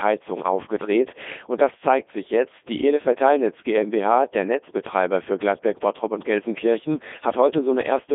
Heizung aufgedreht. Und das zeigt sich jetzt. Die Ele Verteilnetz GmbH, der Netzbetreiber für Gladbeck, Bottrop und Gelsenkirchen, hat heute so eine erste